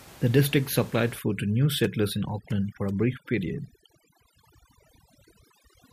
The district supplied food to new settlers in Auckland for a brief period.